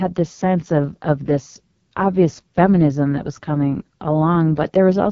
had this sense of of this obvious feminism that was coming along, but there was